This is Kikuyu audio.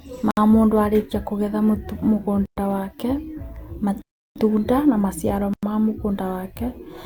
ma mũndũ arĩkia kũgetha mũgũnda wake matunda na maciaro ma mũgũnda wake